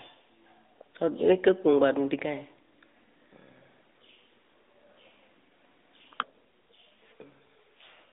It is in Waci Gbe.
tsɔ ye ke kpo ŋgbaɖu ŋdekĩ ya.